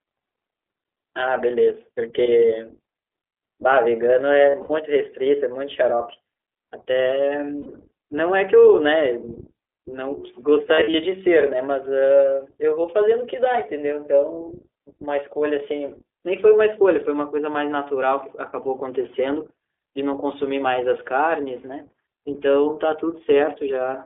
Ah, beleza, porque, bah, vegano é muito restrito, é muito xarope. Até não é que eu, né, não gostaria de ser, né, mas ah, eu vou fazendo o que dá, entendeu? Então, uma escolha assim, nem foi uma escolha, foi uma coisa mais natural que acabou acontecendo de não consumir mais as carnes, né? Então, tá tudo certo, já